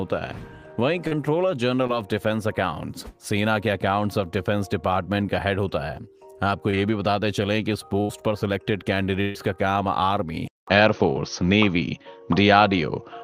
होता है वहीं controller general of defence accounts सेना के अकाउंट्स ऑफ डिफेंस डिपार्टमेंट का हेड होता है आपको ये भी बताते चलें कि इस पोस्ट पर सिलेक्टेड कैंडिडेट्स का काम आर्मी एयरफोर्स नेवी डीआरडीओ